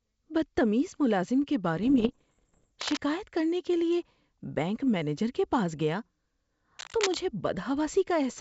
بدتمیز ملازم کے بارے میں شکایت کرنے کے لیے بینک مینیجر کے پاس گیا تو مجھے بدحواسی کا